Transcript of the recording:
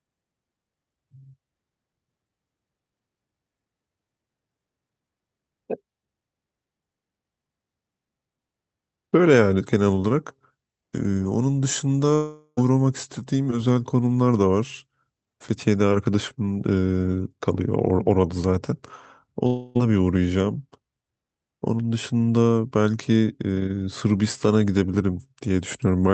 Böyle yani genel olarak. Ee, onun dışında uğramak istediğim özel konumlar da var. Fethiye'de arkadaşım e, kalıyor or- orada zaten. Onun yanına bir uğrayacağım. Onun dışında belki e, Sırbistan'a gidebilirim diye düşünüyorum.